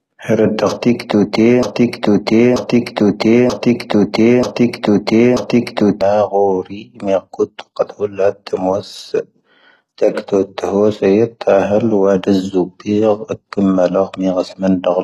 ⴳⵀⴰⵣⵔⵓⴼⴰⴳⵍⵉⴰ